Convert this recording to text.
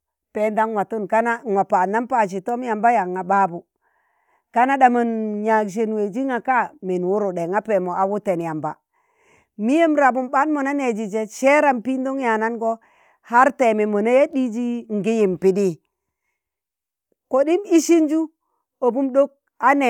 pendam watun kana n'wa pạaɗnan pạaɗsi tom yamba ya? ng̣a ɓabu kana ɗamun yaag sen weji naka? min wuruɗe nga pẹẹmọ a wuten yamba. miyẹm rabụm ɓaan mọ na neji je sẹẹram pindon yanaṇgo har teeme mona yaa ɗiiji ngi yim pidi, koɗim isin ju ọbin ɗok a ne